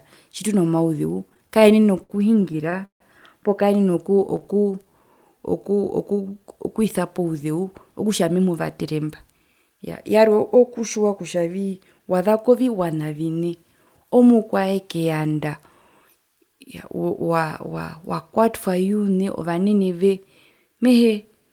tjitunomauzeu kaenen e okuhingira poo oku oku okuu oku okwisapo ouzeu okutja memuvatere mba, yaa yarwe okutjiwa kutjavii waza koviwana vine omukwae keyandja iya wa wa wakwatwa iune ovaneneve mehee